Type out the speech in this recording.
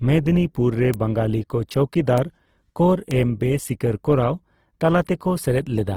ᱢᱮᱫᱱᱤᱯᱩᱨ ᱨᱮ, ᱵᱟᱝᱟᱞᱤ ᱠᱚ ᱪᱚᱣᱠᱤᱫᱟᱨ ᱠᱚᱨ ᱮᱢ ᱵᱮᱼᱥᱤᱠᱟᱹᱨ ᱠᱚᱨᱟᱣ ᱛᱟᱞᱟᱛᱮ ᱠᱚ ᱥᱮᱞᱮᱫ ᱞᱮᱫᱟ